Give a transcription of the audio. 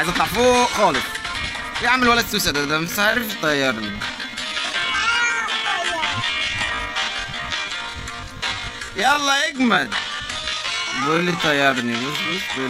عايز اطلع فوق خالص يا عم الولد سوسه ده ده مش عارف يطيرني يلا اجمد بيقول لي طيرني بص بص بيقول